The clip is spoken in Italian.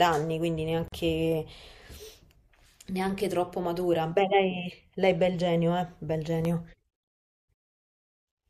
d'anni, quindi neanche, neanche troppo matura. Beh, lei, lei bel genio, eh, bel genio.